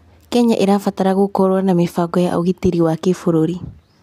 Kenya ĩrabatara gũkorwo na mĩbango ya ũgitĩri wa kĩbũrũri.